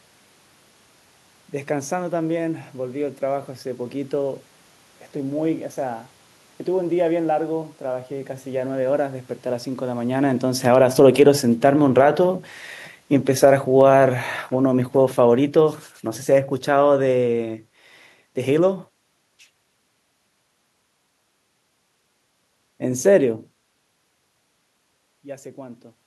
Descansando también, volví al trabajo hace poquito. Estoy muy, o sea, me tuve un día bien largo, trabajé casi ya nueve horas, desperté a las cinco de la mañana, entonces ahora solo quiero sentarme un rato y empezar a jugar uno de mis juegos favoritos. No sé si has escuchado de, de Halo. ¿En serio? ¿Y hace cuánto?